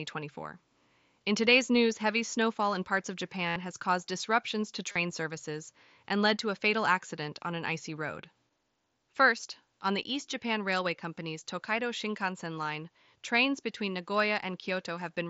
2024. In today's news, heavy snowfall in parts of Japan has caused disruptions to train services and led to a fatal accident on an icy road. First, on the East Japan Railway Company's Tokaido Shinkansen line, trains between Nagoya and Kyoto have been